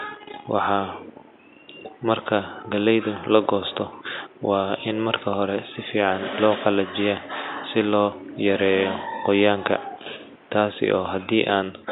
waxaa marka galeyda la goosto waa in si fican loo qalajiyo, taas oo